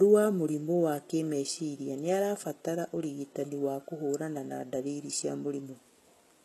wa mũrimũ wa kĩmeciria nĩarabatara ũrigitani wa kũhũrana na ndariri cia mũrimũ